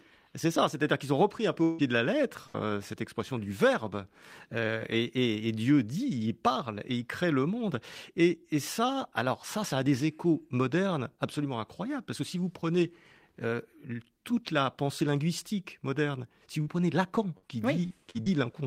C'est ça, c'est-à-dire qu'ils ont repris un peu pied de la lettre euh, cette expression du verbe. Euh, et, Dieu dit, il parle et il crée le monde. Et, ça, alors ça, ça a des échos modernes absolument incroyables. Parce que si vous prenez euh, toute la pensée linguistique moderne, si vous prenez Lacan qui dit, qui dit l'inconscient